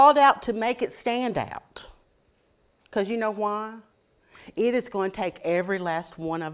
out to make it stand out. Because you know why? It is going to take every last one of